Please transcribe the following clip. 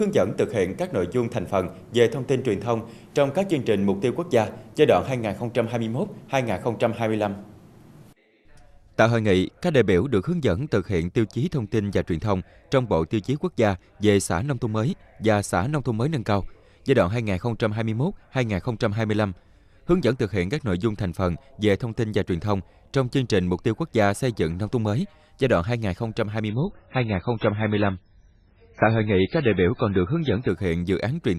hướng dẫn thực hiện các nội dung thành phần về thông tin truyền thông trong các chương trình mục tiêu quốc gia giai đoạn 2021-2025. Tại hội nghị, các đại biểu được hướng dẫn thực hiện tiêu chí thông tin và truyền thông trong Bộ Tiêu chí Quốc gia về xã nông thôn mới và xã nông thôn mới nâng cao giai đoạn 2021-2025, hướng dẫn thực hiện các nội dung thành phần về thông tin và truyền thông trong chương trình mục tiêu quốc gia xây dựng nông thôn mới giai đoạn 2021-2025. Tại hội nghị, các đại biểu còn được hướng dẫn thực hiện dự án truyền